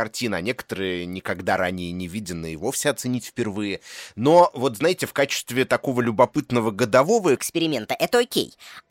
картин, а некоторые никогда ранее не виденные вовсе оценить впервые. Но вот, знаете, в качестве такого любопытного годового эксперимента это окей.